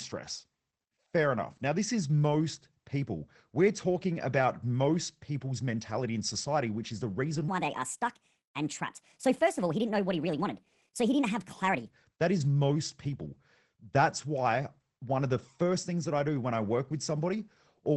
stress. Fair enough. Now, this is most people. We're talking about most people's mentality in society, which is the reason why they are stuck and trapped. So, first of all, he didn't know what he really wanted. So, he didn't have clarity. That is most people. That's why one of the first things that I do when I work with somebody or